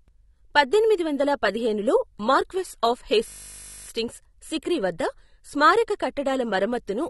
పద్దెనిమిది వందల పదిహేనులో మార్క్వెస్ ఆఫ్ హేస్టింగ్స్ సిక్రీ వద్ద స్మారక కట్టడాల మరమ్మత్తును